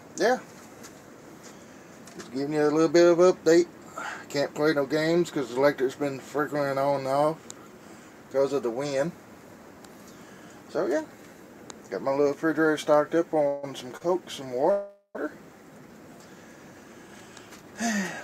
yeah. Just giving you a little bit of update. Can't play no games because the electric's been flickering on and off because of the wind. So yeah. Got my little refrigerator stocked up on some Coke, some water. Gonna